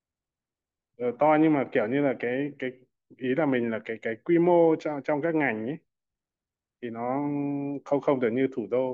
Ờ, to nhưng mà kiểu như là cái cái ý là mình là cái cái quy mô trong trong các ngành ấy thì nó không không được như thủ đô